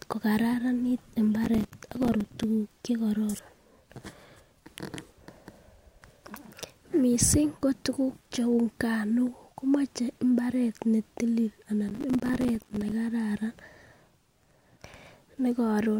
ko kararanit imbaret ak korut tukuk chekororon. Missing ko tukuk cheu nganuk komuche imbaret netilil anan imbaret nekararan nekorun